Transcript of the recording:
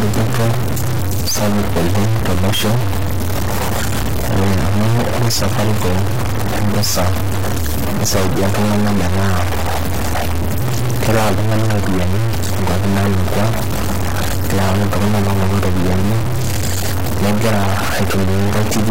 dupoto sapuk oleng tolosho eh, amu ore safaricom mpesa nisaidia iltung'ana metaa kerew oltung'ani iropiyiani nkuapi nalakua terewaki iltung'ana lolakua iropiyiani megira aitumia enkae tikit